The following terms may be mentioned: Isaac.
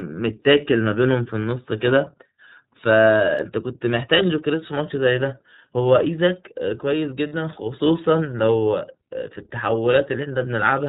متاكل ما بينهم في النص كده فانت كنت محتاج جوكريس في ماتش زي ده هو ايزاك آه، كويس جدا خصوصا لو آه، في التحولات اللي احنا بنلعبها